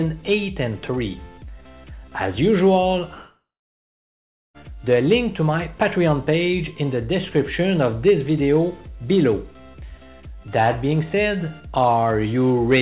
been 8 and 3. As usual, the link to my Patreon page in the description of this video below. That being said, are you